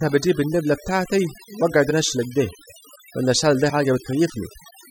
بجيب النبلة بتاعتي واجعد انشل اكده، والنشال ديه حاجة بتكيفني